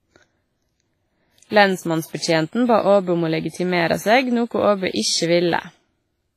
Lensmannsbetjenten bad Åbø om å legitimera seg, noko Åbø ikkje ville.